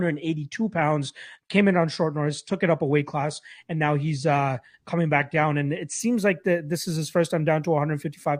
182 pounds, came in on short notice, took it up a weight class, and now he's uh, coming back down. And it seems like the, this is his first time down to 155